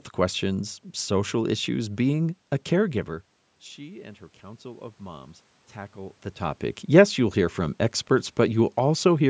questions, social issues, being a caregiver. She and her Council of Moms tackle the topic. Yes, you'll hear from experts, but you'll also hear